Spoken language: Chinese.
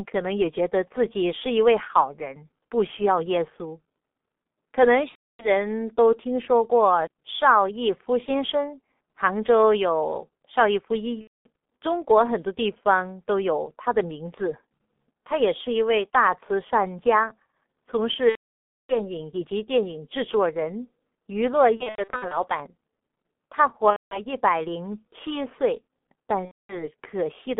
可能也觉得自己是一位好人。”不需要耶稣，可能人都听说过邵逸夫先生。杭州有邵逸夫医中国很多地方都有他的名字。他也是一位大慈善家，从事影以及电影制作人、娱乐业的大老板。他活一百零七岁，但可惜的